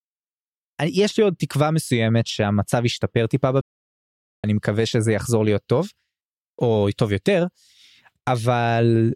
אני, יש לי עוד תקווה מסוימת שהמצב ישתפר טיפה ואני מקווה שזה יחזור להיות טוב או טוב יותר אבל